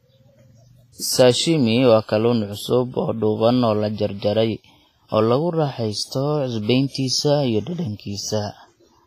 Sashimi waa kalluun cusub oo dhuuban oo la jarjaray, oo lagu raaxaysto cusbayntiisa iyo dhadhankiisa.